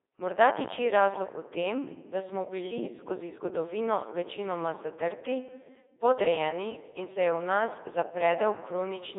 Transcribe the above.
Morda tiči razlog v tem, da smo bili skozi zgodovino večinoma zatrti, podrejeni, in se je v nas zapredel kronični